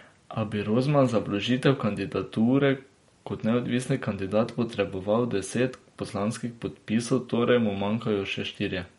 A bi Rozman za vložitev kandidature kot neodvisni kandidat potreboval deset poslanskih podpisov, torej mu manjkajo še štirje.